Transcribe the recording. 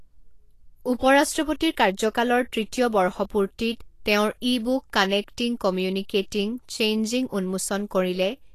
উপ ৰাষ্ট্ৰপতিৰ কাৰ্যকালৰ তৃতীয় বৰ্ষপূৰ্তিত তেওঁৰ e book connecting, communicating, changing উন্মোচন কৰিলে